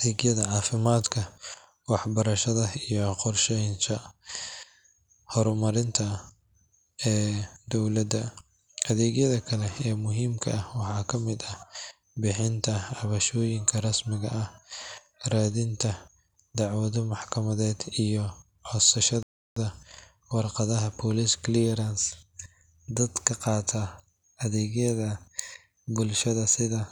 adeegyada caafimaadka, waxbarashada iyo qorsheyaasha horumarinta ee dowladda. Adeegyada kale ee muhiimka ah waxaa ka mid ah bixinta cabashooyin rasmi ah, raadinta dacwado maxkamadeed, iyo codsashada warqadda police clearance. Dadka qaata adeegyada bulshada sida